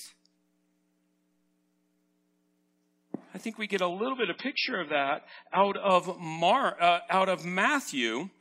I think we get a little bit of picture of that out of Mar, uh, out of Matthew